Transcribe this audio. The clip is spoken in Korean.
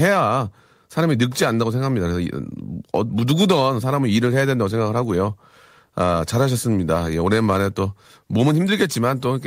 해야 사람이 늙지 않는다고 생각합니다. 그래서 어, 뭐 누구든 사람은 일을 해야 된다고 생각을 하고요. 아, 잘하셨습니다. 예, 오랜만에 또 몸은 힘들겠지만 또